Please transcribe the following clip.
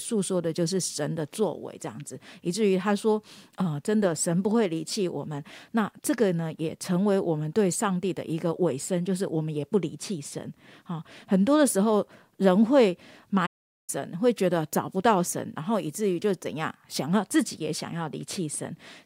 诉说的就是神的作为，这样子，以至于他说，啊，真的神不会离弃我们。那这个呢，也成为。我们对上帝的一个尾声，就是我们也不离弃神啊。很多的时候，人会埋神，会觉得找不到神，然后以至于就怎样想要自己也想要离弃神。